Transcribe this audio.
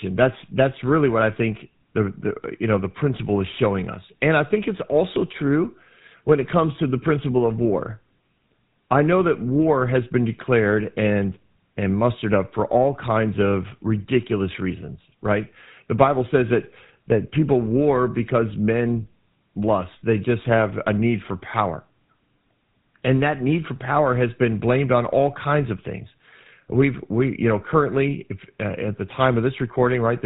That's that's really what I think the, the you know the principle is showing us. And I think it's also true when it comes to the principle of war. I know that war has been declared and and mustered up for all kinds of ridiculous reasons, right? The Bible says that that people war because men lust. They just have a need for power. And that need for power has been blamed on all kinds of things. We've we you know currently if uh, at the time of this recording, right,